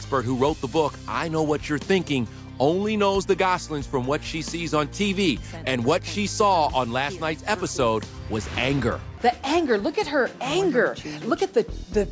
expert who wrote the book, I Know What You're Thinking, only knows the Gosselins from what she sees on TV, and what she saw on last night's episode was anger. The anger, look at her oh, anger. Look at the, the